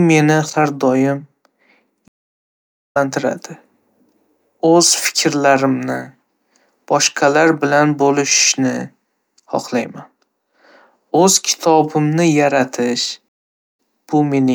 meni har doim ilhomlantiradi. Oʻz fikrlarimni boshqalar bilan boʻlishishni xohlayman. Oʻz kitobimni yaratish, bu mening